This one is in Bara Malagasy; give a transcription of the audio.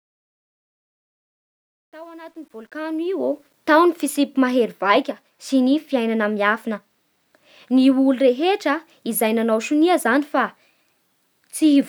tanaty volkano Tao anaty volkano io tao ny fitsipy mahery vaika sy ny fiainana miafina Ny olo rehetra izay anao sonia fa tsy